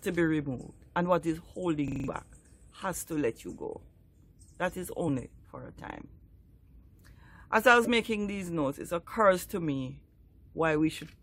to be removed. And what is holding back has to let you go. That is only for a time. As I was making these notes, it occurs to me why we should